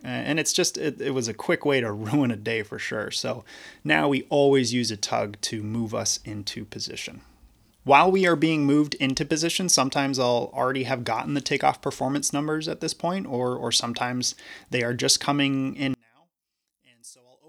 And it's just, it, it was a quick way to ruin a day for sure. So now we always use a tug to move us into position while we are being moved into position, sometimes I'll already have gotten the takeoff performance numbers at this point, or, or sometimes they are just coming in now. And so I'll